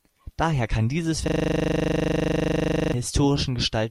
Daher kann dieses historischen Gestalt